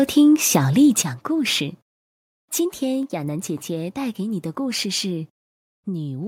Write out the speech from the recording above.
听小丽讲故事。今天亚楠姐姐带给你的故事是《女巫